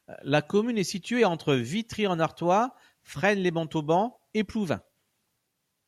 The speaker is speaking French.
La commune est située entre Vitry-en-Artois, Fresnes-lès-Montauban et Plouvain.